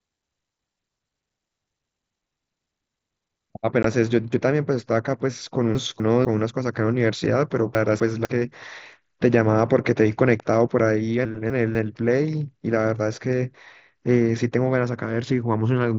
Apenas es, yo, yo también pues estaba acá pues con unos, con unas cosas acá en la universidad, pero pues la verdad es que te llamaba porque te vi conectado por ahí en el, en el Play y la verdad es que eh, sí tengo ganas acá a ver si jugamos en alguna